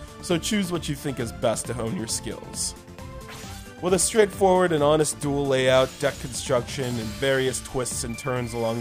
so choose what you think is best to hone your skills. With a straightforward and honest duel layout, deck construction, and various twists and turns along